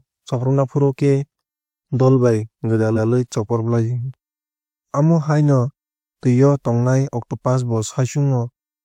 chopraopnafru khe dolbai gwdalwui chaproplai o. Amohai no twio o tongnai octopus bo saichung